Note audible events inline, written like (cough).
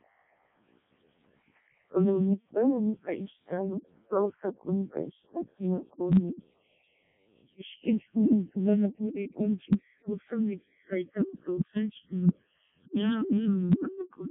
(noise) Kunan ñukala kay ishtadopi kawsakuni, kay ishtado tiyakuni (noise) ishkindik kunanka mana pudikunchik, kusandik kaykamak kawsanchik pero ña libre mana